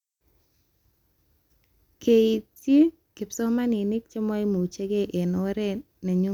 Keitchiny kipsomanink chemaimuchke eng oret nenyunyum